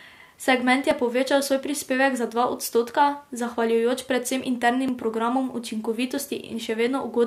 Segment je povečal svoj prispevek za dva odstotka, zahvaljujoč predvsem internim programom učinkovitosti in še vedno